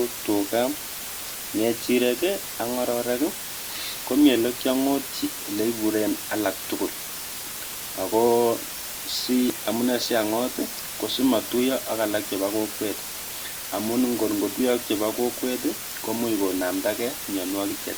tugak, ngechirek ii ak ngororek ii komii ole kiongotyi ole iburen alak tugul ako amune siangot ii kosimotuyo ak alak chebo kokwet amun ngor ngotuyo ak chebo kokwet komuch konamdagee mionwogik